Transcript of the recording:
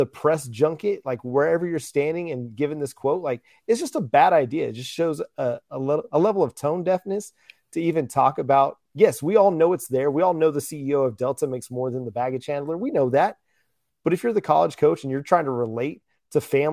press junket, like wherever you're standing and giving this quote, like it's just a bad idea. It just shows a, a, le- a level of tone deafness to even talk about. Yes, we all know it's there. We all know the CEO of Delta makes more than the baggage handler. We know that. But if you're the college coach and you're trying to relate to families